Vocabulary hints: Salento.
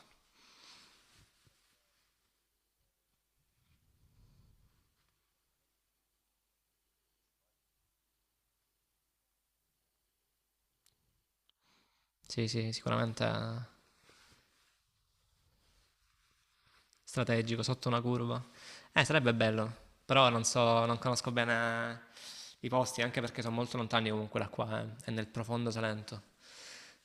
Sì, sì, sicuramente strategico sotto una curva. Eh, sarebbe bello, però non so, non conosco bene i posti, anche perché sono molto lontani comunque da qua, eh. È nel profondo Salento.